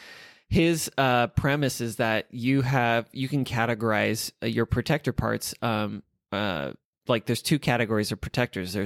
his uh, premise is that you have you can categorize uh, your protector parts. Um, uh, like there's two categories of protectors. There's